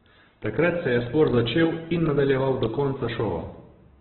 Takrat se je spor začel in nadaljeval do konca šova.